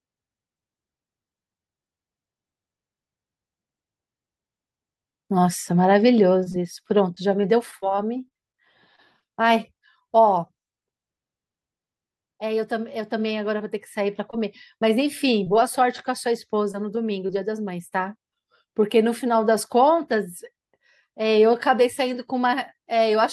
Nossa, maravilhoso isso. Pronto, já me deu fome. Ai, ó, é, eu, tam eu também agora vou ter que sair para comer. Mas enfim, boa sorte com a sua esposa no domingo, Dia das Mães, tá? Porque no final das contas, É, eu acabei saindo com uma. é, eu acho